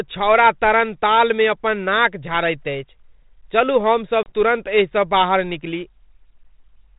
छौंड़ा तरणतालमे अपन नाक झाड़ैत अछि। चलू हम सभ तुरन्त एहिसँ बाहर निकली।